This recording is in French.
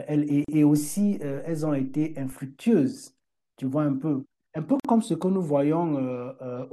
elles, et, et aussi, euh, elles ont été infructueuses. Tu vois un peu. Un peu comme ce que nous voyons euh, euh,